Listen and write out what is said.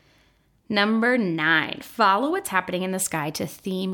Number nine, follow what's happening in the sky to theme your